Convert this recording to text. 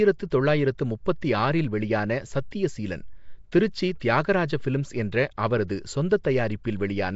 ஆயிரத்து தொள்ளாயிரத்து முப்பத்தி ஆறில் வெளியான சத்யசீலன் , திருச்சி தியாகராஜ ஃபிலிம்ஸ் என்ற அவரது சொந்தத் தயாரிப்பில் வெளியான